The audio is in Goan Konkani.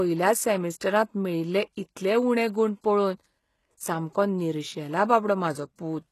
पयल्याच सॅमिस्टरांत मेळिल्ले इतले उणे गूण पळोवन सामको निर्शेला बाबडो म्हाजो पूत.